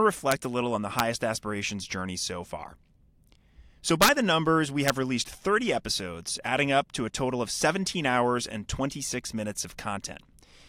to reflect a little on the Highest Aspirations journey so far. So, by the numbers, we have released 30 episodes, adding up to a total of 17 hours and 26 minutes of content.